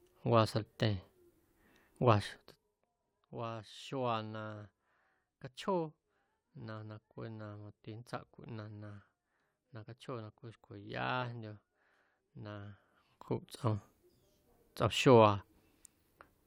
waa sartyeⁿ waa xjots waa xuaa na cahjoo ꞌnaⁿ na cweꞌ mati nntsaꞌ cwii ꞌnaⁿ na cahcjoo na cweꞌ xcweyandyo̱ na nncjuꞌ tsꞌom, tsꞌom xuaa